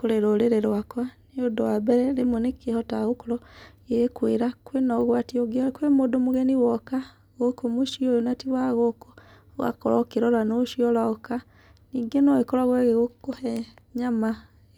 kũrĩ rũrĩrĩ rwakwa nĩ ũndũ wa mbere nĩihotaga gũkorwo ĩgĩkwĩra kwĩna ũgwati, kwĩ mũndũ mũgni woka gũkũ ũciĩ ũyũ na ti wa gũkũ, ũgakorwo ũkĩrora nũũ ũcio ũroka. Ningĩ no ĩkoragwo ĩgĩkũhe nyama